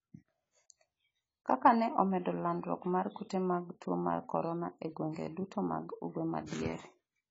kaka ne omedo landruok mar kute mag tuo mar korona e gwenge duto mag ugwe ma diere